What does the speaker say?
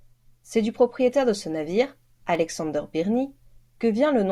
C'est du propriétaire de ce navire, Alexander Birnie, que vient le nom